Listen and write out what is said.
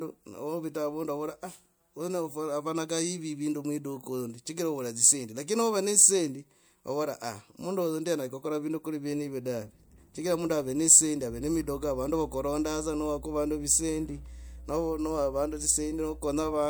novita avundu vavoraa aah. uyu afwana karui vindu mwiduka oyo chigira ovura dzisendi. Lakini nove na dzisendi vavora aah mundu huyo ndio anyera kukora vindu kuri vyenevyo dahe. chigira mundu ave na dzisendi. ave ni midoga vandu vakuranda dza nowako vandu visendi. ave ni midoga vandu vakuranda dza nowako vandu visendi. Nova niwava vandu dzisendi nokonya